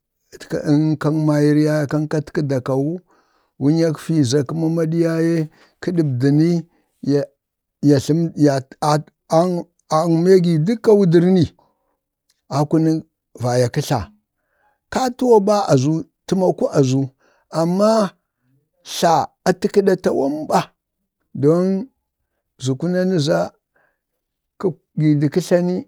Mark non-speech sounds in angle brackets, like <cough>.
ka <hesitation> kag mairi yaye kaŋ katkədu akawu wunyak fii za ka mamaɗu yaye kə ɗabda ni yayu ɗabdau aŋ aŋ aŋmee yi dəkka wujərani akunak vayak kə tla. kayatuwa ɓa a zu tamaku azu, amma tla atə ka ɗa tawan ɓa, don abzuku nanəza kuk-yi dək kə tla ni,